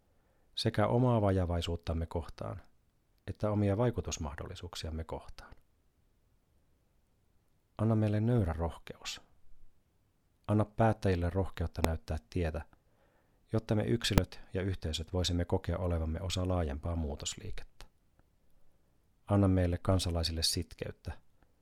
sekä omaa vajavaisuuttamme kohtaan, että omia vaikutusmahdollisuuksiamme kohtaan. Anna meille nöyrä rohkeus. Anna päättäjille rohkeutta näyttää tietä – jotta me yksilöt ja yhteisöt voisimme kokea olevamme osa laajempaa muutosliikettä. Anna meille kansalaisille sitkeyttä